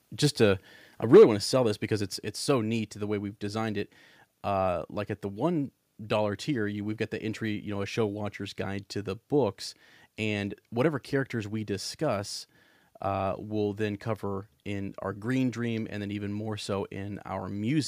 just I really want to sell this because it's it's so neat the way we've designed it. Uh, like at the one dollar tier, you we've got the entry, you know, a show watcher's guide to the books, and whatever characters we discuss uh, will then cover in our green dream, and then even more so in our musing.